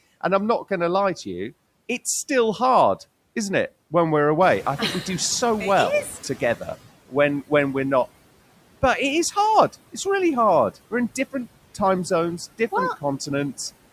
And I'm not going to lie to you, it's still hard, isn't it, when we're away? I think we do so well together when when we're not. But it is hard. It's really hard. We're in different time zones, different well, continents,